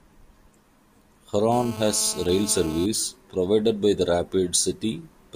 Huron has rail service, provided by the Rapid City,